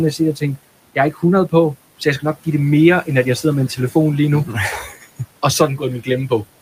med at se det og tænkt, jeg er ikke 100 på, så jeg skal nok give det mere, end at jeg sidder med en telefon lige nu. og sådan gået min glemme på.